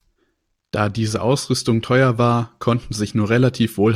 Da diese Ausrüstung teuer war, konnten sich nur relativ